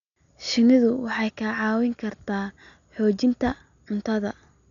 Shinnidu waxay kaa caawin kartaa xoojinta cuntada.